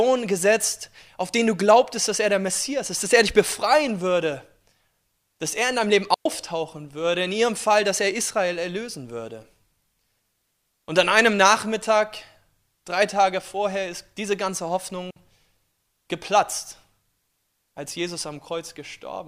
gesetzt, auf den du glaubtest, dass er der Messias ist, dass er dich befreien würde, dass er in deinem Leben auftauchen würde, in ihrem Fall, dass er Israel erlösen würde. Und an einem Nachmittag, drei Tage vorher, ist diese ganze Hoffnung geplatzt als Jesus am Kreuz gestorben